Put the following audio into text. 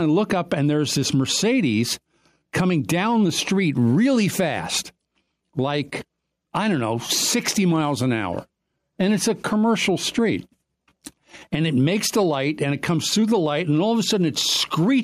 I look up, and there's this Mercedes coming down the street really fast, like, I don't know, 60 miles an hour. And it's a commercial street. And it makes the light, and it comes through the light, and all of a sudden, it screeches